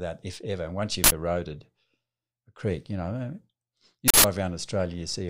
that, if ever. And once you've eroded a creek, you know, you drive around Australia, you see